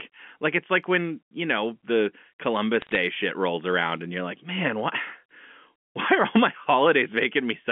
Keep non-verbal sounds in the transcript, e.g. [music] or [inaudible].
like it's like when you know the Columbus Day shit rolls around, and you're like, man, what? [laughs] why are all my holidays making me